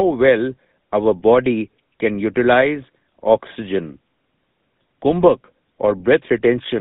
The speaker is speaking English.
well our body can utilize oxygen. Kumbhak or breath retention